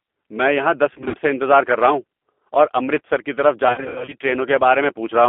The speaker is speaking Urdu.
میں یہاں دس منٹ سے انتظار کر رہا ہوں اور امرتسر کی طرف جانے والی ٹرینوں کے بارے میں پوچھ رہا